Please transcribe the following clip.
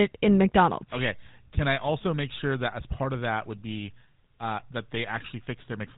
in McDonald's. Okay. Can I also make sure that as part of that would be uh, that they actually fix their McFlurry